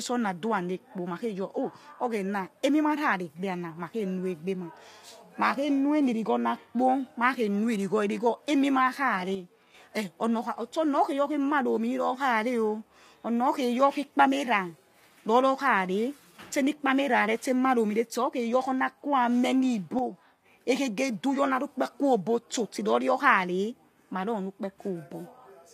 yetsi oni adua nekpo ma̠ khei yor oh̠ oghena emimarare egbiana ma̠ khe̠ noiegbe ma̠ ma̠ kha khei noi irigho irigho. Emi ma kh̠a rer he̠ tse onor khei yor khi, emare omi oror khareo onor khei your khi ikpamera roro kha reh tse ni kpanera tse̱ oṟ tehei jor emare o̱ mi̱ re̱ tso khhei yoṟ oni akuwa ame ni ibo ekege du yor na ri̱, ukpeko obo tso tso ruyor kha reẖ ma̱ re̱ o̱ nu̱ kpeiko obo